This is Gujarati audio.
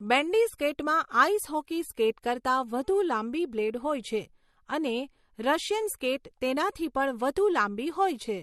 બેન્ડી સ્કેટમાં આઇસ હોકી સ્કેટ કરતાં વધુ લાંબી બ્લેડ હોય છે અને 'રશિયન સ્કેટ' તેનાથી પણ વધુ લાંબી હોય છે.